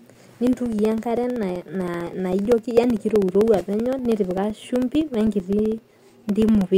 nintukie enkare naijo kirowrowua penyo nitipika shumpi wenkiti ndimu